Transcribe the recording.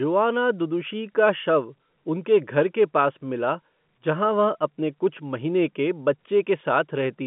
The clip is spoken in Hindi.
जोआना दुदुशी का शव उनके घर के पास मिला, जहाँ वह अपने कुछ महीने के बच्चे के साथ रहती